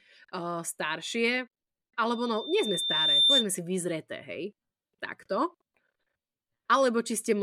uh, staršie, alebo no, nie sme staré, povedzme si vyzreté, hej, takto. Alebo či ste